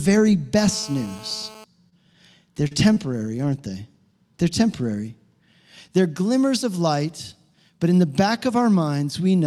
very best news, they're temporary, aren't they? They're temporary. They're glimmers of light, but in the back of our minds, we